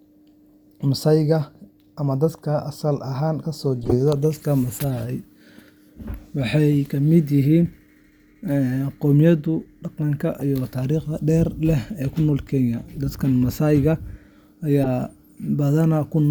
Massage-ka ama dadka asal ahaan ka soo jeeda dalka Massai waxay ka mid yihiin qowmiyadaha dhaqanka iyo taariikhda dheer leh ee ku nool Kenya. Dadka Massai-ga ayaa badanaa ku